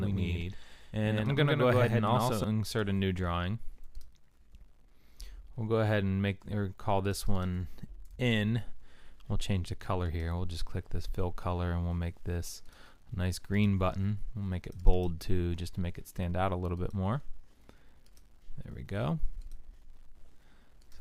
that we need. And I'm going to go ahead and also insert a new drawing. We'll go ahead and make or call this one in. We'll change the color here. We'll just click this fill color and we'll make this a nice green button. We'll make it bold too just to make it stand out a little bit more. There we go.